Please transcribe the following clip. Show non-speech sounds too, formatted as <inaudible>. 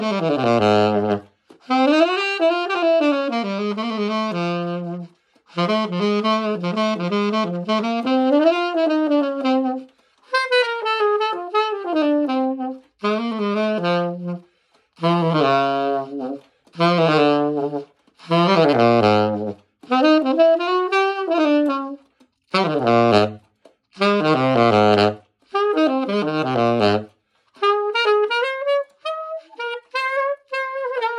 <laughs>